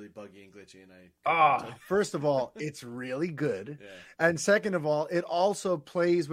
buggy and glitchy, and I. Ah, first of all, it's really good, yeah. and second of all, it also plays